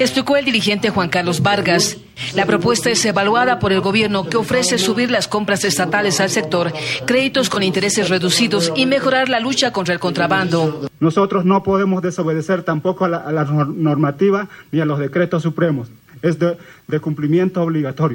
explicó el dirigente Juan Carlos Vargas. La propuesta es evaluada por el gobierno que ofrece subir las compras estatales al sector, créditos con intereses reducidos y mejorar la lucha contra el contrabando. Nosotros no podemos desobedecer tampoco a la, a la normativa ni a los decretos supremos es de, cumplimiento obligatorio.